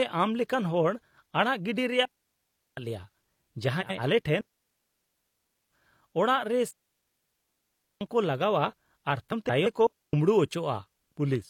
ᱟᱢ ᱞᱮᱠᱟᱱ ᱦᱚᱲ ᱟᱲᱟᱜ ᱜᱤᱰᱤ ᱨᱮᱭᱟᱜ ᱢᱮᱱᱟᱜ ᱞᱮᱭᱟ ᱡᱟᱦᱟᱸᱭ ᱟᱞᱮ ᱴᱷᱮᱱ ᱚᱲᱟᱜ ᱨᱮ ᱵᱟᱝ ᱠᱚ ᱞᱟᱜᱟᱣᱟ ᱟᱨ ᱛᱟᱭᱚᱢ ᱛᱮᱠᱚ ᱠᱩᱸᱵᱲᱩ ᱟᱪᱚᱜᱼᱟ ᱾ (ᱯᱩᱞᱤᱥ)